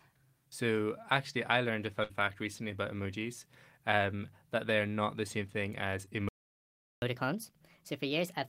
So, actually, I learned a fun fact recently about emojis um, that they're not the same thing as emoticons. So, for years, I've